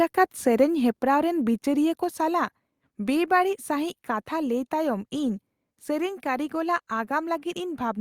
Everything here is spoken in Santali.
ᱡᱟᱠᱟᱛ ᱥᱮᱨᱮᱧ ᱦᱮᱯᱨᱟᱣ ᱨᱮᱱ ᱵᱤᱪᱟᱹᱨᱤᱭᱟᱹ ᱠᱚ ᱥᱟᱞᱟᱜ ᱵᱮᱼᱵᱟᱹᱲᱤᱡ ᱥᱟᱹᱦᱤᱡ ᱠᱟᱛᱷᱟ ᱞᱟᱹᱭ ᱛᱟᱭᱚᱢ ᱤᱧ ᱥᱮᱨᱮᱧ ᱠᱟᱹᱨᱤᱜᱚᱞᱟᱜ ᱟᱜᱟᱢ ᱞᱟᱹᱜᱤᱫ ᱤᱧ ᱵᱷᱟᱵᱽᱱᱟ